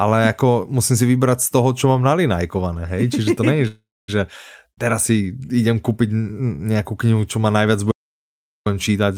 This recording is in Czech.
ale jako musím si vybrat z toho, co mám nalinajkované, hej, čiže to není, že teraz si idem kúpiť nejakú knihu, čo ma najviac bude budem čítať